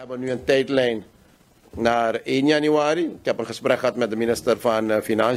hebben nu een tijdlijn naar 1 januari. Ik heb een gesprek gehad met de minister van eh, Financiën.